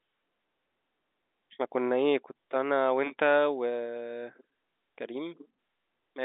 احنا كنا إيه كنت أنا وأنت وكريم